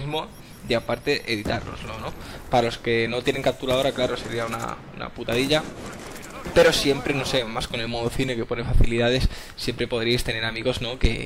mismo y aparte editarlos ¿no? Para los que no tienen capturadora, claro, sería una, una putadilla. Pero siempre, no sé, más con el modo cine que pone facilidades, siempre podríais tener amigos, ¿no? Que,